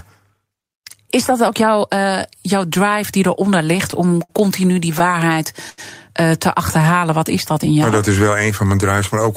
Is dat ook jouw, eh, jouw drive die eronder ligt om continu die waarheid eh, te achterhalen? Wat is dat in jou? Nou, dat is wel een van mijn drives, maar ook